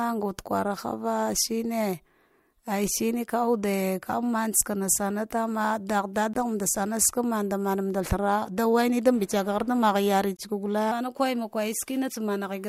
ngta kwara hava, shne aya shine ka wude vauwude mantsarka na dagha dadaghma sana skemanada mandanda thra, da waida mbartsagheda mgha yartisa gude a kwaimaye. shinkatsa manghi da